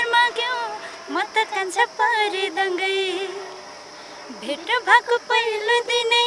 माग्यो म त कान्छा परिदङ्गै भेट्नु भएको पहिलो दिनै